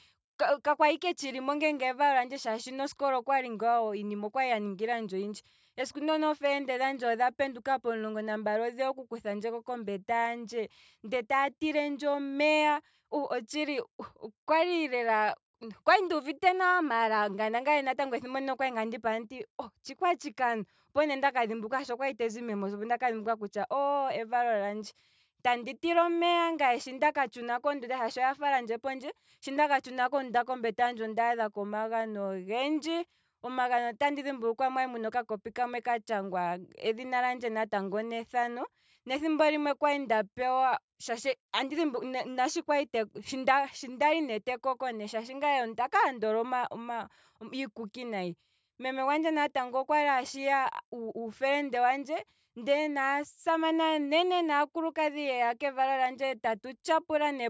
Ka kwali ike tdhilimo nge evalo lyandje shaashi nosikola iinima kwali ya ningilandje oyindji, esiku ndoka eefelene dhandje odha penduka pomulongo nambali odheya oku kuthandje kombete handje, ndee taa tilendje omeya, uh kwali lelka, kwali nduuvite nawa, maala nangaye ethimbo ndono okwali andi ipula kutya otshikwatshike ano, opo ne ndaka dhimbulukwa shaashi okwali tezi meemposi, opo ne ndaka dhimbulukwa kutya oooh, evalo lyandje, tandi tilwa omeya, shaashi shi ndaka tshuna mundunda shaashi okwali ya falandje pondje, shi ndaka tshuna mondunda pombete handje ondaadhapo omagano ogendji, omagano otandi dhimbulukwa mwali muna oka kopi kamwe katshangwa edhina landje natango nethano, nethimbo limwe kwali nda pewa, shi- shikwali shi ngaye ne tekoko ne, shaashi ngaye okwali ndi hole iikuki nayi, memegwandje natango okwali ashiya uufelende wandje, ndele naasamane aanene naakulukadhi yeya kevalo lyandje ndele tatu tyapula ne